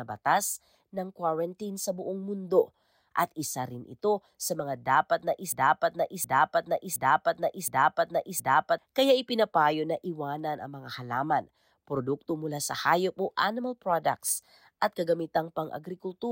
batas ng quarantine sa buong mundo at isa rin ito sa mga dapat na Kaya ipinapayo na iwanan ang mga halaman, produkto mula sa hayop o animal products at kagamitang pang-agrikultura